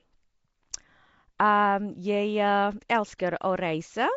Jeg elsker å reise.